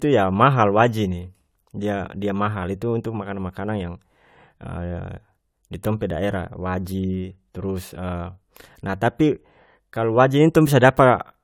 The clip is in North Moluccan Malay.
yah mahal waji ini dia-dia mahal itu untuk makanang makanang yang di tong pe daerah waji trus nah tapi kalu waji ini tong bisa dapa